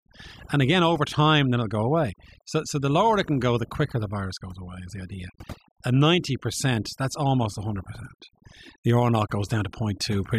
And again, over time, then it'll go away. So, so the lower it can go, the quicker the virus goes away, is the idea a 90%, that's almost 100%. The R goes down to 0.2 pretty